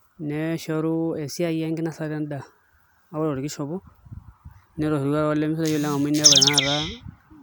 neshoru esiai enkinasata endaa ore torkishopo netoshorua taa olemesidai amu inepu tanakata